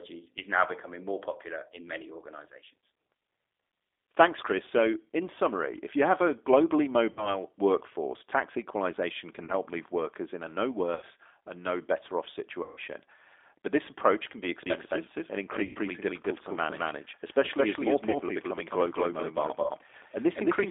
is now becoming more popular in many organisations. Thanks, Chris. So, in summary, if you have a globally mobile workforce, tax equalisation can help leave workers in a no worse and no better off situation. But this approach can be expensive and increasingly difficult to manage, especially as more people are becoming globally mobile. And this increases